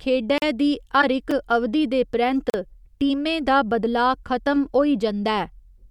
खेढै दी हर इक अवधि दे परैंत्त टीमें दा बदलाऽ खत्म होई जंदा ऐ।